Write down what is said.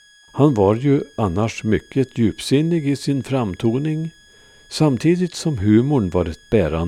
Han var ju annars mycket djupsinnig i sin framtoning samtidigt som humorn var ett bärande